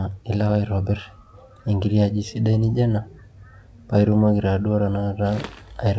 ilo ake aitobirr enkiti aji sidai nijio ena paa itumoki taaduo tnakata